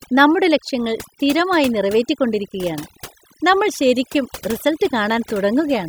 നമ്മുടെ ലക്ഷ്യങ്ങൾ സ്ഥിരമായി നിറവേറ്റിക്കൊണ്ടിരിക്കുകയാണ്, നമ്മൾ ശരിക്കും റിസല്‍ട്ട് കാണാൻ തുടങ്ങുകയാണ്.